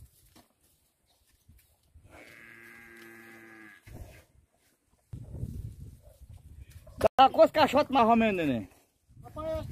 tá com os caixotes mais ou menos, neném? Rapaz,